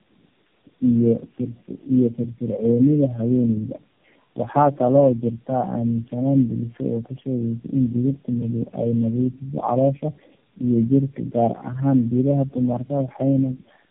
iyo firfircoonida haweeneyda. Waxaa kaloo jirta aaminsanaan bulsho oo sheegaysa in digirta madow ay nadiifiso caloosha iyo jirka, gaar ahaan gudaha dumarka, waxayna ka